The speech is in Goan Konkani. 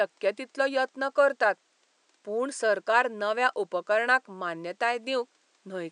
शक्य तितलो यत्न करतात पूण सरकार नव्या उपकरणांक मान्यताय दिवंक